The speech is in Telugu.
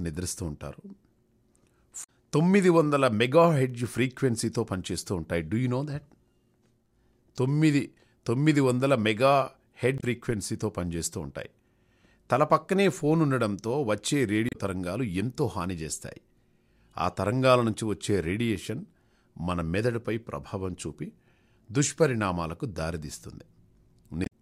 నిద్రిస్తూ ఉంటారు తొమ్మిది వందల మెగా హెడ్జ్ ఫ్రీక్వెన్సీతో పనిచేస్తూ ఉంటాయి డూ యూ నో దాట్ తొమ్మిది తొమ్మిది వందల మెగా హెడ్జ్ ఫ్రీక్వెన్సీతో పనిచేస్తూ ఉంటాయి తల పక్కనే ఫోన్ ఉండడంతో వచ్చే రేడియో తరంగాలు ఎంతో హాని చేస్తాయి ఆ తరంగాల నుంచి వచ్చే రేడియేషన్ మన మెదడుపై ప్రభావం చూపి దుష్పరిణామాలకు దారితీస్తుంది